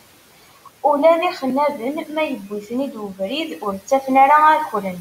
Ula d ixennaben ma yewwi-ten-id webrid, ur ttafen ara akren.